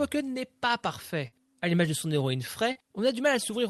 Forspoken n'est pas parfait, l'image de son héroïne Frey, on a du mal à s'ouvrir